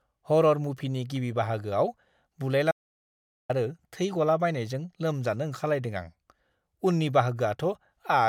हर'र मुभिनि गिबि बाहागोआव बुलायलाबायनाय आरो थै गलाबायनायजों लोमजानो ओंखारलायदों आं, उननि बाहागोआथ'